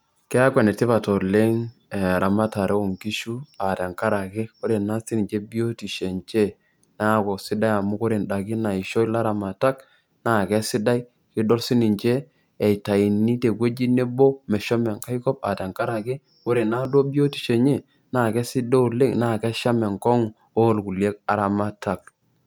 Keaku enetipat oleng' eramatare oo nkishu aa tenkarake, oree naa siininye biotisho enye neaku enda ake naisho kulo airamatak naake sidai. Idol sininche eitayuni tewueji nabo meshomo enkai kop tenkara ake ore naa duo biotisho enye naa kesidain oleng' naa kesham enkong'u oo kulie airamatak.